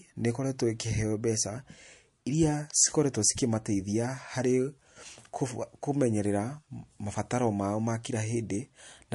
nĩĩkoretwo ĩkĩheo mbeca iria cikoretwo cikĩmateithia harĩ kũmenyerera mabataro mao ma kira hĩndĩ, na